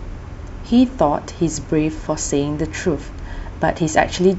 he thought he's brave for saying the truth but he's actually